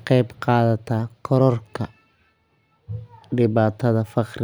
qayb qaadata kororka dhibaatada faqriga.